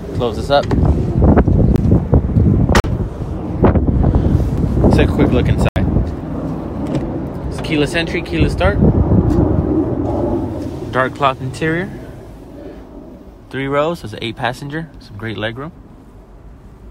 Close this up. Let's take a quick look inside. It's keyless entry, keyless start. Dark cloth interior. Three rows, so it's an eight passenger. Some great legroom.